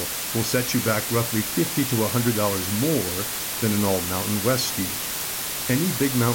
will set you back roughly $50 to $100 more than an all mountain west ski. Any big mountain